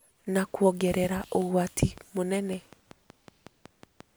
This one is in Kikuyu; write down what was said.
Na kuongerera ũgwati mũnene.